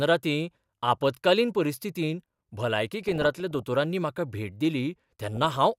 रातीं आपतकालीन परिस्थितींत भलायकी केंद्रांतल्या दोतोरांनी म्हाका भेट दिली तेन्ना हांव